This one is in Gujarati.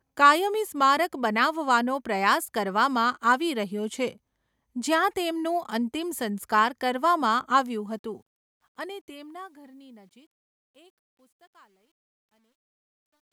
કાયમી સ્મારક બનાવવાનો પ્રયાસ કરવામાં આવી રહ્યો છે, જ્યાં તેમનું અંતિમ સંસ્કાર કરવામાં આવ્યું હતું અને તેમના ઘરની નજીક એક પુસ્તકાલય અને